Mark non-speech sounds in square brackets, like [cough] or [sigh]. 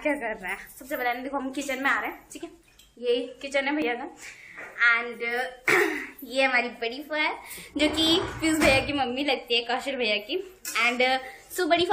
क्या कर रहा है सबसे पहले देखो हम किचन में आ रहे हैं ठीक है ये किचन है भैया का एंड [clears throat] ये हमारी बड़ी फो है जो कि पीयूष भैया की मम्मी लगती है कौशल भैया की एंड सो बड़ी